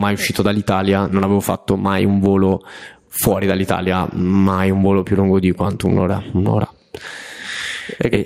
mai uscito dall'Italia, non avevo fatto mai un volo fuori dall'Italia, mai un volo più lungo di quanto un'ora, un'ora e che,